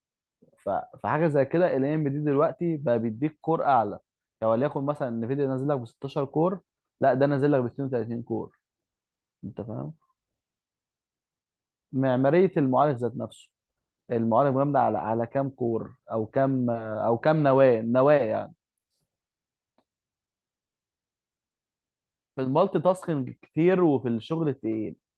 ف- فحاجه زي كده الاي ام دي دلوقتي بقى بيديك كور اعلى يعني وليكن مثلا النفيديا نازل لك ب 16 كور لا ده نازل لك ب 32 كور انت فاهم معمارية المعالج ذات نفسه المعالج مبني على على كام كور او كام او كام نواة نواة يعني في المالتي تاسكينج كتير وفي الشغل التقيل